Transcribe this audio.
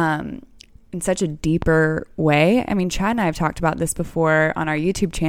um, in such a deeper way. I mean, Chad and I have talked about this before on our YouTube channel,